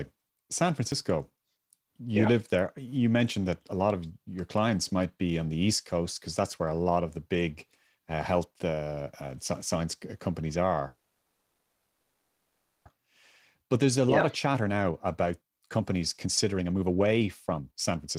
San Francisco, you yeah. live there. You mentioned that a lot of your clients might be on the East Coast because that's where a lot of the big uh, health uh, uh, science companies are. But there's a lot yeah. of chatter now about companies considering a move away from San Francisco.